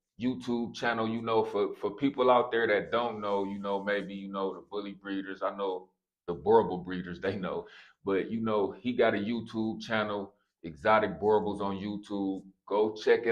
YouTube channel, you know, for for people out there that don't know, you know, maybe you know the bully breeders. I know the Boerboel breeders, they know, but you know, he got a YouTube channel, Exotic Boerboels on YouTube. Go check it